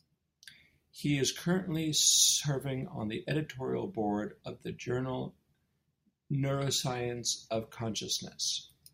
He is currently serving on the Editorial Board of the journal Neuroscience of Consciousness.